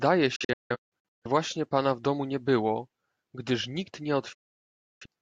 "Zdaje się, że właśnie pana w domu nie było, gdyż nikt nie otwierał."